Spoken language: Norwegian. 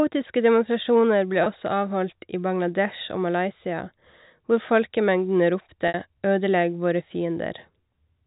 Kaotiske demonstrasjoner ble også avholdt i Bangladesh og Malaysia, hvor folkemengdene ropte «ødelegg våre fiender!»